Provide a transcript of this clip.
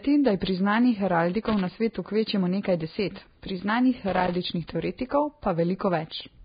da je priznanih heraldikov na svetu kvečjemu nekaj deset, priznanih heraldičnih teoretikov pa veliko več.